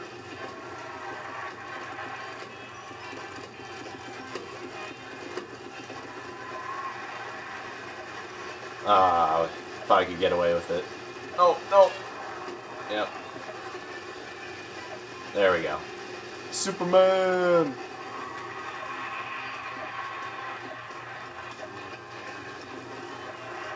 Ah, uh, thought I could get away with it. No, no. Yep. There we go. Superman!